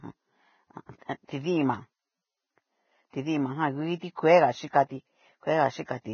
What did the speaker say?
ha a tidima, tidima jan ngu tiki kuega xhikati, kuega xhika